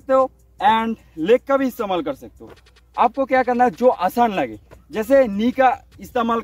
हो and leg का भी इस्तेमाल कर सकते हो आपको क्या करना है जो आसान लगे जैसे नी का इस्तेमाल